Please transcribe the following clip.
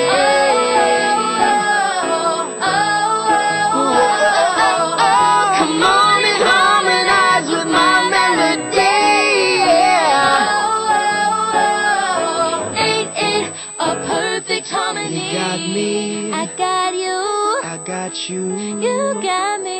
got me. I got you. I got you. You got me.